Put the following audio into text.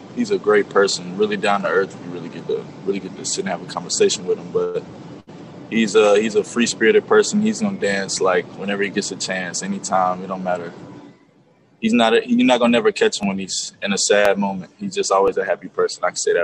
he's a great person, really down to earth. You really get to, really get to sit and have a conversation with him, but he's a, he's a free spirited person. He's going to dance like whenever he gets a chance, anytime, it don't matter he's not a, you're not gonna never catch him when he's in a sad moment. He's just always a happy person. I can say that